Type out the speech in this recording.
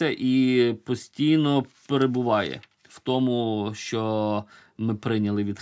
і постійно перебуває в тому, що ми прийняли від